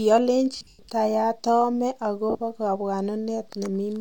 Kiolenjin kiptayat oomee agobo kabwanuneet nemii